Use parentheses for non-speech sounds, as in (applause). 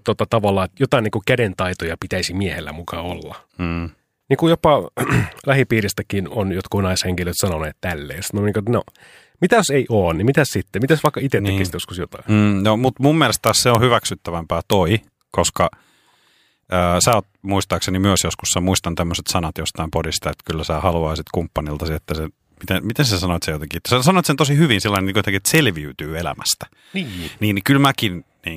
tuota tavallaan, että jotain niin kuin kädentaitoja pitäisi miehellä mukaan olla. Mm niin kuin jopa (clears throat) lähipiiristäkin on jotkut naishenkilöt sanoneet tälleen. No, niin kuin, no mitä jos ei ole, niin mitä sitten? Mitäs vaikka itse niin. tekisit joskus jotain? Mm, no, mutta mun mielestä se on hyväksyttävämpää toi, koska ää, sä oot muistaakseni myös joskus, sä muistan tämmöiset sanat jostain podista, että kyllä sä haluaisit kumppanilta, että se miten, miten sä sanoit se jotenkin? Sä sanoit sen tosi hyvin sillä niin että selviytyy elämästä. Niin. niin. Niin kyllä mäkin, niin